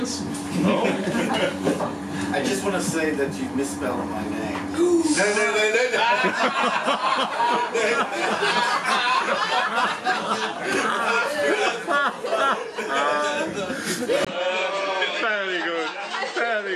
No. I just want to say that you misspelled my name. No, no, no, no, no. very good. Very